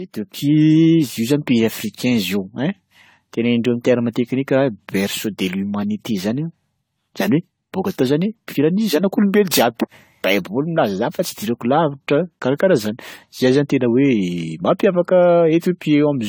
Ethiopie zio zany pays africain ziio ein tenenindreo am'terme technique raha io berceau de l'humanité zany io zany hoe bôka tao zany poiran'ny zanak'olombelo jiaby, baiboly milaza izany fa tsy idirako lavitra, karakaraha zany, zay zany tena hoe mampiavaka Ethiopie io